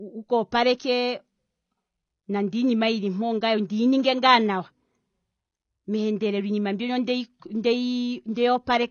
opaleke nande iinima yili mpoo ndiyi ninge ngaa nawa, meendelelo iinima mbyono ondeyi ndeyi opaleka